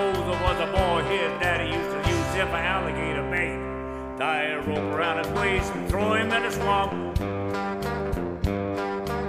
Moses was a boy, his daddy used to use him for alligator bait. Tie a rope around his waist and throw him in the swamp.